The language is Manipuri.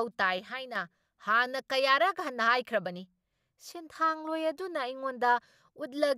ꯇꯥꯏ ꯍꯥꯏꯅ ꯍꯥꯟꯅ ꯀꯌꯥꯔꯛ ꯍꯟꯅ ꯍꯥꯏꯈ꯭ꯔꯕꯅꯤ ꯫ ꯁꯤꯟꯊꯥꯡꯂꯣꯏ ꯑꯗꯨꯅ ꯑꯩꯉꯣꯟꯗ